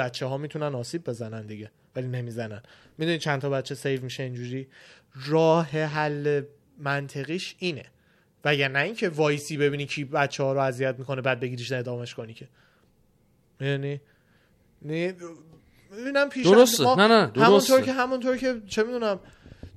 بچه ها میتونن آسیب بزنن دیگه ولی نمیزنن میدونی چند تا بچه سیو میشه اینجوری راه حل منطقیش اینه و یا نه اینکه وایسی ببینی کی بچه ها رو اذیت میکنه بعد بگیریش ادامش کنی که یعنی نه یعنی پیش درسته نه نه همونطور که همونطور که چه میدونم